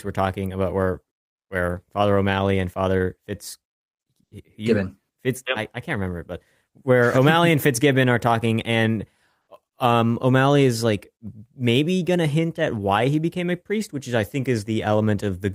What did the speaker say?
were talking about where where Father O'Malley and Father Fitz Gibbon. Fitz yep. I, I, can't remember it, but where O'Malley and Fitzgibbon are talking and uh, um, O'Malley is like maybe gonna hint at why he became a priest, which is I think is the element of the